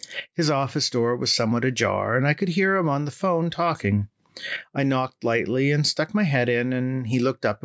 His office door was somewhat ajar and I could hear him on the phone talking. I knocked lightly and stuck my head in and he looked up